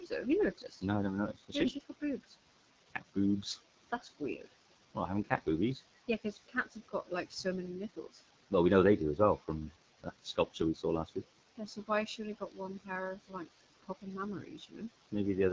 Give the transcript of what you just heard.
though. Have you noticed? No, I never noticed. Is yeah, she? has got boobs. Cat boobs. That's weird. Well, having cat boobies. Yeah, because cats have got like so many nipples. Well, we know they do as well from that sculpture we saw last week. Yeah, so why should only got one pair of like proper mammaries, you know? Maybe the